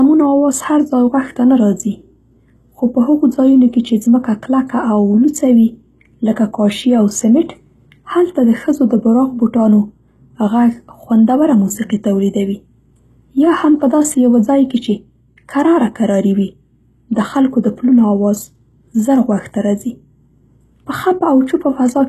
قدمونو آواز هر ځای غوږ ته نه راځي، خو په هغو ځایونو کې چې ځمکه کله او لوڅه وي لکه کاشي او سمټ هلته د ښځو د براق بوټانو غږ خوندوره موسیقي تولیدوي. یا هم په داسې یوه ځای کې چې کراره کراري وي د خلکو د پلونو آواز زر غوږ ته راځي. په خپه او چپه فضا